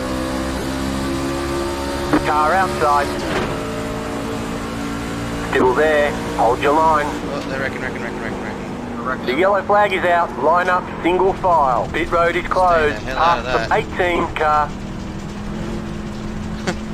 Car outside. Still there. Hold your line. Oh, reckon, reckon, reckon, reckon, reckon. The yellow flag is out. Line up, single file. Pit road is closed. Past the 18 car.